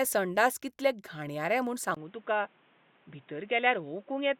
संडास कितले घाणयारे म्हूण सांगू तुका, भितर गेल्यार ओकूंक येता.